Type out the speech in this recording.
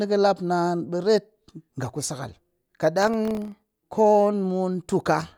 nikɨ lap naan ɓe ret ka ku sakal, kaɗang koon mu tuka